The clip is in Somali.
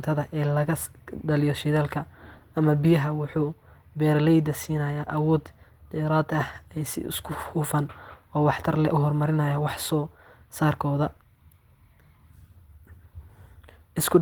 ee laga dhaliyo shidaalka ama biyaha wuxuu beeraleyda siinayaa awood dheeraad ah si ay si hufan oo waxtar leh u horumariyaan wax-soo-saarkooda. Isku